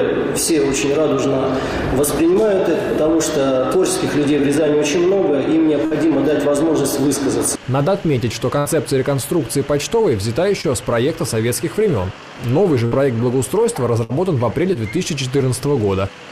все очень радужно воспринимают это, потому что творческих людей в Рязани очень много, им необходимо дать возможность высказаться. Надо отметить, что концепция реконструкции почтовой взята еще с проекта советских времен. Новый же проект благоустройства разработан в апреле 2014 года.